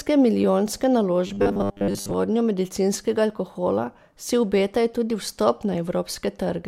milijonske naložbe v proizvodnjo medicinskega alkohola si obetajo tudi vstop na evropske trge.